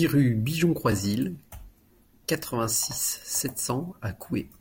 rue Bigeon Croisil, quatre-vingt-six, sept cents à Couhé